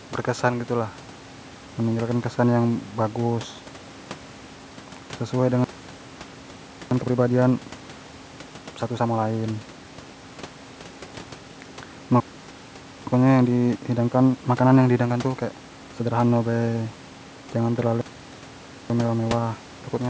berkesan gitu lah, meninggal kesan yang bagus sesuai dengan kepribadian satu samo lain makonyo yang di hidangkan, makanan yang di hidangkan itu kek sederhano bae, jangan terlalu mewah-mewah takutnyo